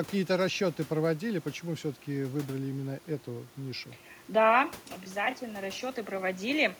какие-то расчеты проводили, почему все-таки выбрали именно эту нишу? Да, обязательно расчеты проводили.